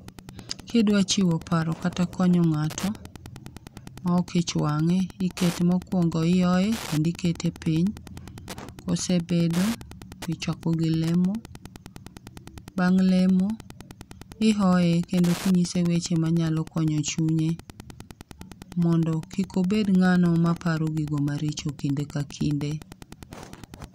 Kidwa chiwo paro kata konyo ng'ato, ma ok ich wang'e, ikete mokuongo ihoye, kendo iteke piny. Kosebedo, tichako gi lemo, bang' lemo ihoye kendo kinyise weche manyalo konyo chunye mondo kik obed ng'ano ma paro gigo maricho kinde ka kinde.